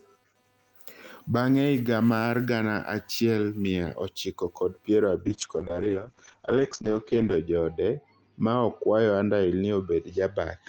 Bang'e higa mar gana achiel mia ochiko kod piero abich kod ariyo, Alex ne okendo jode ma okwayo Underhill ni obed jabathe.